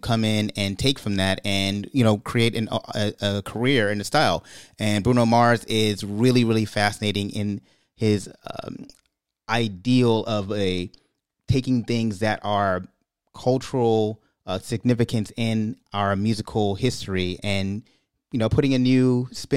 come in and take from that and you know create an, a, a, career in a style and bruno mars is really really fascinating in his um, ideal of a taking things that are cultural uh, significance in our musical history and you know putting a new spin